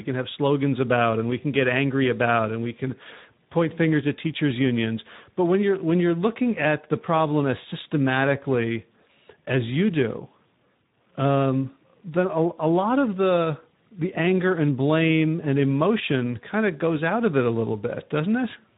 can have slogans about, and we can get angry about, and we can point fingers at teachers unions. But when you're when you're looking at the problem as systematically as you do, um, then a, a lot of the the anger and blame and emotion kind of goes out of it a little bit, doesn't it?